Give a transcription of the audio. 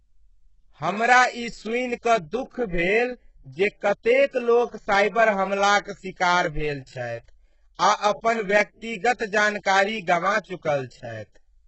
हमरा ई सुनि कऽ दुख भेल जे कतेक लोक साइबर हमलाक शिकार भेल छथि आ अपन व्यक्तिगत जानकारी गमा चुकल छथि।